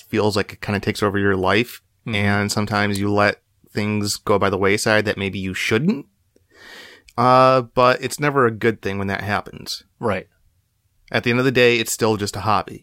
feels like it kind of takes over your life. Mm-hmm. And sometimes you let things go by the wayside that maybe you shouldn't. Uh, but it's never a good thing when that happens. Right. At the end of the day, it's still just a hobby.